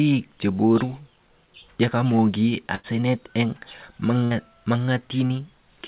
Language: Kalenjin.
cheboru yakamogi asenet ak magatini